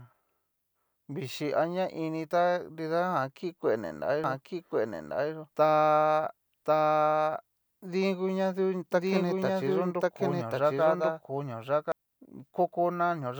víchii a ña ini ta nridajan kikue ni nraviyó ta din ngu ña ngu kene tachíi yo nroko ta noyaxata kokona noyaxa